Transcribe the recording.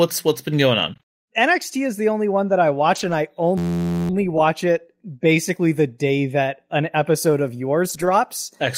What's what's been going on? NXT is the only one that I watch, and I only watch it basically the day that an episode of yours drops.